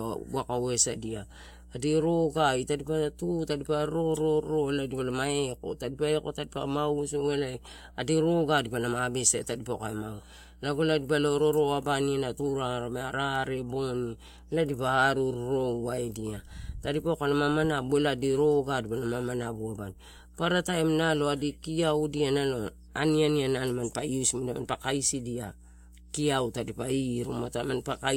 au hausait dia. Dia roga i tabika ato tabika roro, roro lebulamai apotan pe a potan pamau oso panme di roga batanma bise tan poka mau. Nabulak bano roro aban mean a turameara re bun, letipaha roro wail dia. Tadi po kanama maman abula di rogan a maman a buaban. Paparataim nalo a dikiau dianano, aniani nan man pa use merim pakaisidia kiau tadipai matanrun pakai